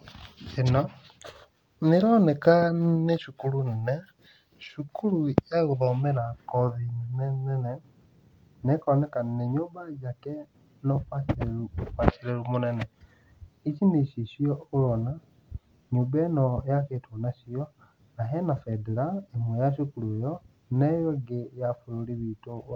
Ĩno nĩĩroneka nĩ cukuru nene, cukuru ya gũthomera kothi nene nene. Na ĩkoneka nĩ nyũmba njake na ũbacĩrĩru ũbacĩrĩru mũnene. Ici nĩ icicio ũrona nyũmba ĩno yakĩtwo nacio, na hena bendera ĩmwe ya cukuru ĩyo, na ĩyo ĩngĩ ya bũrũri witũ wa